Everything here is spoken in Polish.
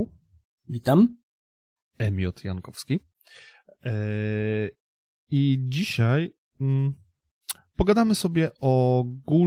Witam. Emiot Jankowski. E, I dzisiaj mm, pogadamy sobie ogólnie